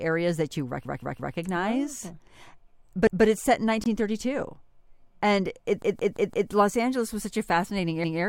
areas that you recognize, oh, okay. but it's set in 1932. And it, Los Angeles was such a fascinating